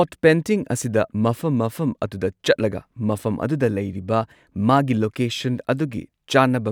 painting ꯑꯁꯤꯗ ꯃꯐꯝ ꯃꯐꯝ ꯑꯗꯨꯗ ꯆꯠꯂꯒ ꯃꯐꯝ ꯑꯗꯨꯗ ꯂꯩꯔꯤꯕ ꯃꯥꯒꯤ ꯂꯣꯀꯦꯁꯟ ꯑꯗꯨꯒꯤ ꯆꯥꯟꯅꯕ